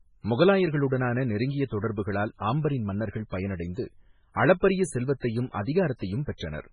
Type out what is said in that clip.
முகலாயர்களுடனான நெருங்கிய தொடர்புகளால் ஆம்பரின் மன்னர்கள் பயனடைந்து, அளப்பரிய செல்வத்தையும் அதிகாரத்தையும் பெற்றனர்.